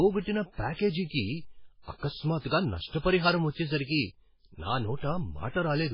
పోగొట్టిన ప్యాకేజీకి అకస్మాత్తుగా నష్టపరిహారం వచ్చేసరికి నా నోట మాట రాలేదు.